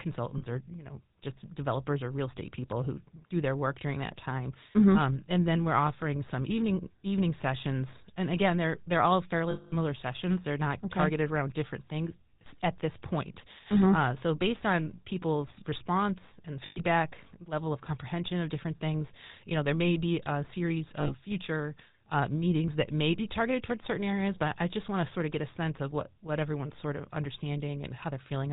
consultants or you know just developers or real estate people who do their work during that time. Mm-hmm. Um, and then we're offering some evening evening sessions, and again, they're they're all fairly similar sessions. They're not okay. targeted around different things, at this point. Mm-hmm. Uh, so, based on people's response and feedback, level of comprehension of different things, you know, there may be a series of future uh, meetings that may be targeted towards certain areas. But I just want to sort of get a sense of what what everyone's sort of understanding and how they're feeling